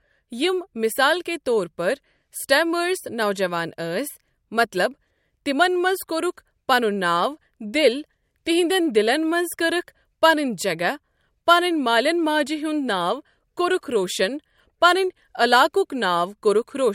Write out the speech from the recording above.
یِم مِثال کے طور پَر سٹیمأرس نوجوان ٲسۍ مطلب تِمن منٛز کوٚرکھ پَنن ناو دِل تِہنٛدٮ۪ن دِلَن منٛز کٔرٕکھ پَنٕنۍ جگہ پنٛنٮ۪ن مالٮ۪ن ماجہِ ہُنٛد ناو کوٚرُکھ روشَن پَنٛنہ علاقک ناو کوٚرکھ